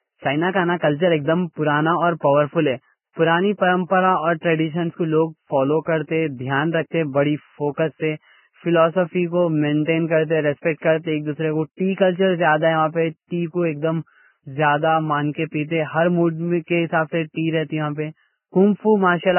چائنا کا کلچر ایکدم پرانا اور پاورفُل ہے۔ پرانی پرمپرا اور ٹریڈیشنز کو لوگ فالو کرتے، دھیان رکھتے، بڑی فوکس سے فلاسفی کو مینٹین کرتے، ریسپیکٹ کرتے ایک دوسرے کو۔ ٹی کلچر زیادہ ہے یہاں پہ؛ ٹی کو ایکدم زیادہ مان کے پیتے، ہر موڈ کے حساب سے ٹی رہتی۔ کنگ فو مارشل